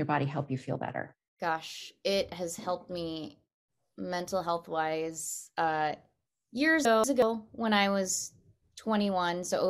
your body help you feel better gosh it has helped me mental health wise uh, years ago when i was 21 so